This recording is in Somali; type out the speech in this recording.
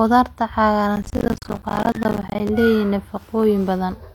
Khudaarta cagaaran sida suqaarada waxay leeyihiin nafaqooyin badan.